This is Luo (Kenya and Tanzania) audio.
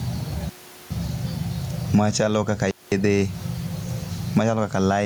machalo kaka yedhe, machalo kaka lain